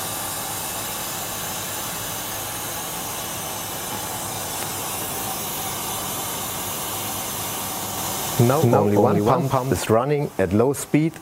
Now only one pump is running at low speed,